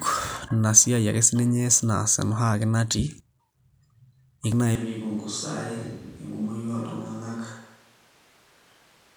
inasiai ake sinye eas naas enoshiake natii keji nai pipunguzae eiono oltunganak